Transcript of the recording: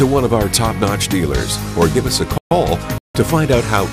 one of our top-notch dealers or give us a call to find out how